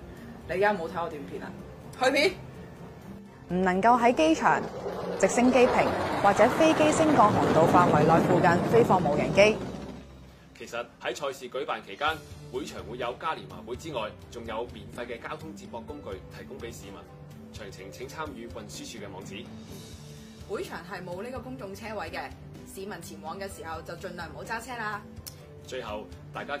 你而家冇睇我短片啊？开片。唔能够喺机场、直升机坪或者飞机升降航道范围内附近飞放无人机。其實喺賽事舉辦期間，會場會有嘉年華會之外，仲有免費嘅交通接駁工具提供俾市民。詳情請參與運輸署嘅網址。會場係冇呢個公眾車位嘅，市民前往嘅時候就盡量唔好揸車啦。最後，大家